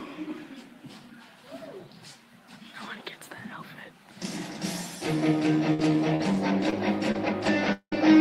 that outfit.